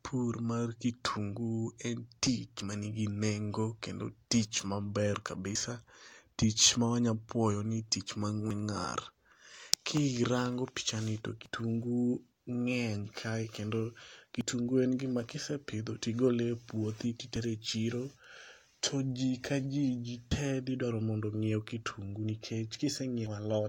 pur mar kitungu en tich manigi nengo kendo tich maber kabisa tich mawanya puoyo ni tich ma ng'we ng'ar. Kirango pichani to kitungu ng'eny ka kendo kitungu en gima kisepidho tigole e puothi titere e chiro, to jii ka jii, jit ee dhi dwaro mondo ngiew kitungu nikech kisenyiew alot,